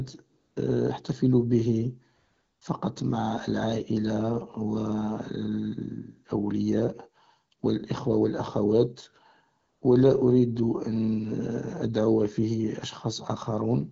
أحتفل به فقط مع العائلة و الأولياء و الإخوة و الأخوات و لا أريد أن أدعو فيه أشخاص آخرون